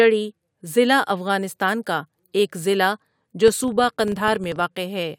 ژڑی ضلع افغانستان کا ایک ضلع جو صوبہ قندہار میں واقع ہے.